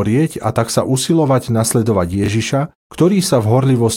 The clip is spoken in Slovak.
horieť a tak sa usilovať nasledovať Ježiša, ktorý sa v horlivosti